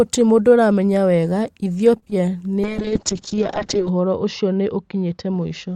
gũtĩrĩ mũndũũramenya wega ĩthĩopia, nĩaretĩkia atĩ ũhoro ũcio nĩ ũkinyĩte mũico.